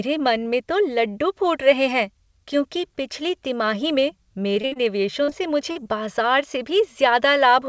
मन में तो लड्डू फूट रहे हैं, क्योंकि पिछली तिमाही में मेरे निवेशों से मुझे बाज़ार से भी ज्यादा लाभ